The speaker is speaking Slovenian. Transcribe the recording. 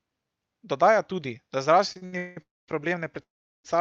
Dodaja tudi, da zdravstveni problem ne